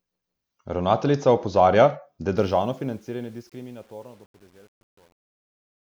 Ravnateljica opozarja, da je državno financiranje diskriminatorno do podeželskih šol.